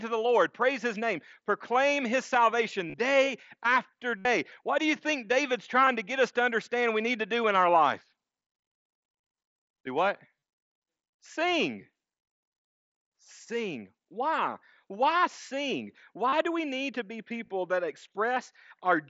to the Lord, praise his name, proclaim his salvation day after day. What do you think David's trying to get us to understand we need to do in our life? Do what? Sing. Sing. Why? Why sing? Why do we need to be people that express our